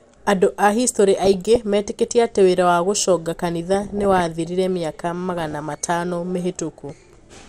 Andũ aa history aingi meitikitie ati wira wa gũconga kanitha niwathirire miaka 500 mihitũku.